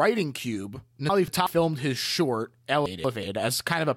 writing Cube, Natali filmed his short Elevated as kind of a